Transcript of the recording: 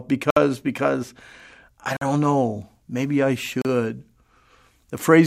Because, because I don't know. Maybe I should. The phrase